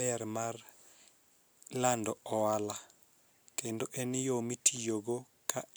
maber mar lando ohala kendo en yoo ma itiyogo ka